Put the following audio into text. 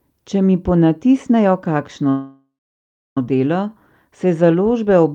Če mi ponatisnejo kakšno delo, se založbe